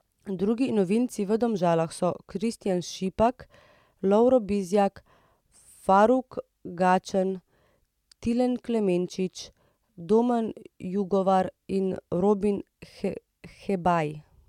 Drudi novinci v Domžalah so Kristijan Šipak, Lovro Bizjak, Faruk Gačan, Tilen Klemenčič, Domen Jugovar in Rubin Hebaj.